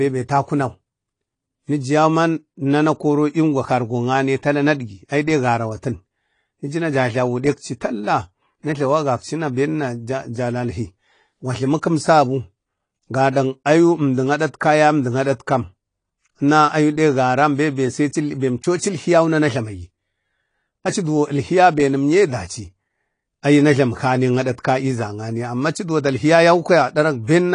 bembe atu kunau ni ja man nana koro ingwa kargun tala nadgi ay dik garawatin wuci ja jlawi dekci talla nu jlawuna ja lalhi gwa jlamukum sabu gadaeng ayu emdik adatkaya emdik adatkam, na ayu dang garan bebe se ci bem co acilhuna najlami aci duwo elhiya be nem ye daci ay na jlamu kane kang adatka eezang emmaci duwa dalhiya emma bembe kwaya dark